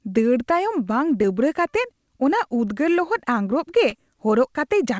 ᱫᱟᱹᱲ ᱛᱟᱭᱚᱢ ᱵᱟᱝ ᱰᱟᱹᱵᱨᱟᱹ ᱠᱟᱛᱮᱫ ᱚᱱᱟ ᱩᱫᱜᱟᱹᱨ ᱞᱚᱦᱚᱫ ᱟᱜᱨᱚᱯ ᱜᱮ ᱦᱚᱨᱚᱜ ᱠᱟᱛᱮᱭ